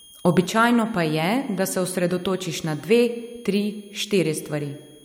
Običajno pa je, da se osredotočiš na dve, tri, štiri stvari.